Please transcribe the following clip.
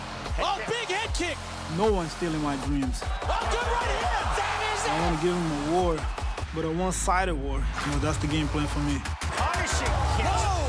Oh, big head kick! No one's stealing my dreams. Oh, good right it! I want to give him a war, but a one-sided war. You know, that's the game plan for me